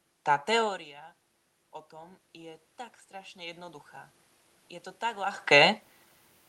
Tá teória o tom je tak strašne jednoduchá. Je to tak ľahké,